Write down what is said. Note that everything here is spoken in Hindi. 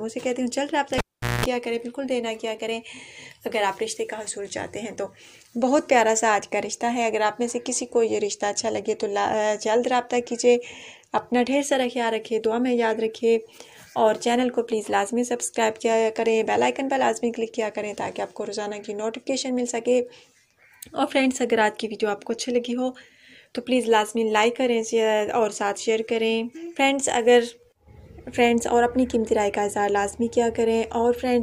लोगों से कहते हैं जल्द रबता क्या करें बिल्कुल देना क्या करें अगर आप रिश्ते का हसूल चाहते हैं तो बहुत प्यारा सा आज का रिश्ता है अगर आप में से किसी को ये रिश्ता अच्छा लगे तो जल्द रबता कीजिए अपना ढेर सारा ख्याल रखिए दुआ में याद रखिए और चैनल को प्लीज़ लाजमी सब्सक्राइब किया करें बेल आइकन पर लाजमी क्लिक किया करें ताकि आपको रोज़ाना की नोटिफिकेशन मिल सके और फ्रेंड्स अगर आज की वीडियो आपको अच्छी लगी हो तो प्लीज़ लाजमी लाइक करें शेयर और साथ शेयर करें फ्रेंड्स अगर फ्रेंड्स और अपनी कीमती राय का इजहार लाजमी किया करें और फ्रेंड्स